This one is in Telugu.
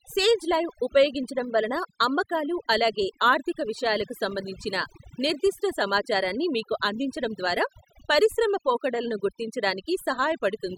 సేజ్ లైవ్ ఉపయోగించడం వలన అమ్మకాలు అలాగే ఆర్థిక విషయాలకు సంబంధించిన నిర్దిష్ట సమాచారాన్ని మీకు అందించడం ద్వారా పరిశ్రమ పోకడలను గుర్తించడానికి సహాయపడుతుంది.